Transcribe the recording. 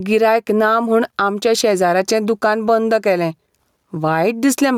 गिरायक ना म्हूण आमच्या शेजराचें दुकान बंद केलें, वायट दिसलें